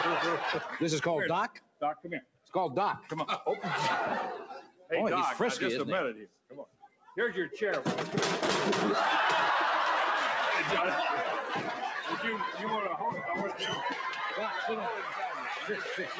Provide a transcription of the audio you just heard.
this is called Doc? Doc, come here. It's called Doc. Come on. Oh, hey, oh Doc, he's frisky, just a minute here. Come on. Here's your chair. hey, you, you want to hold I want to Doc,